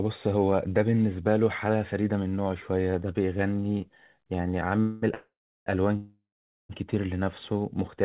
بص هو ده بالنسبة له حالة فريدة من نوعه شوية ده بيغني يعني عامل ألوان كتير لنفسه مختلف